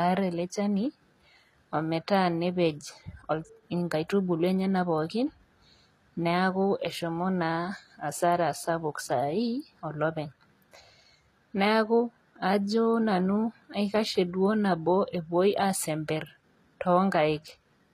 ar ele Shani ometaa nepej enkaitubulu enyena pookin neeku eshomo naa asara sapuk sahi oloopeny neeku Ajo nanu aikashie nabo epuoi aisember too